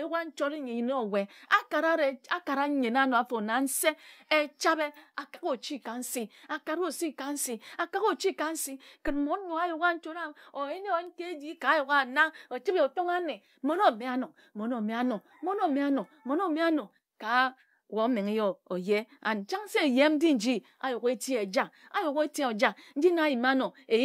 yugha nchot nnyen owe a kare nnyen ano afo na nse echabhe. A kak ochi ka nsi a kagha ochi ka nsi, a kagha ochi ka nsi. Mmon nyo a yugha nna o chəbhe o tongha ane mmon ome nna mmon ome ano mmon ome ano mmon ome ano ka o menghe ye o ye. An chang se eyem nji nji a yugha eti eja a yugha eti eja n ji na a yima ano eyim